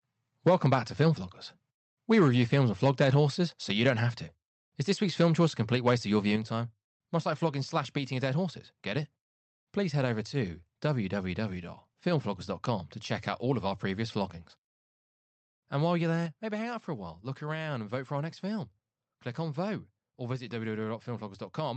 Welcome back to Film Floggers. We review films and flog dead horses, so you don't have to. Is this week's film choice a complete waste of your viewing time? Much like flogging slash beating dead horses, get it? Please head over to www.filmfloggers.com to check out all of our previous vloggings. And while you're there, maybe hang out for a while, look around and vote for our next film. Click on vote or visit www.filmfloggers.com